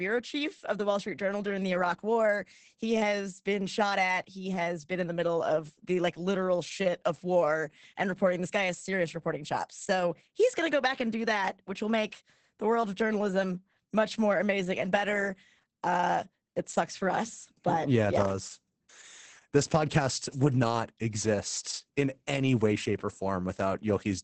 bureau chief of the Wall Street Journal during the Iraq War. He has been shot at. He has been in the middle of the like literal shit of war and reporting. This guy has serious reporting chops. So he's going to go back and do that, which will make the world of journalism much more amazing and better. Uh, it sucks for us, but yeah, it yeah. does. This podcast would not exist in any way, shape, or form without Yochi's